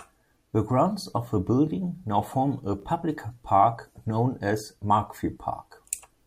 The grounds of the building now form a public park known as Markfield Park.